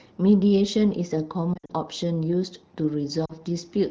mediation is a common option used to resolve disputes